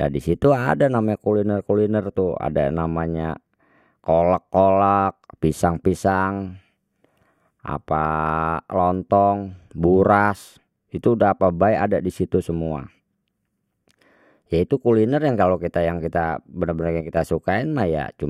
nah di situ ada namanya kuliner- kuliner tuh ada namanya kolak kolak pisang pisang apa lontong buras itu udah apa bae ada di situ semua ya itu kuliner yang kalau kita yang kita bener- bener yang kita sukain mah ya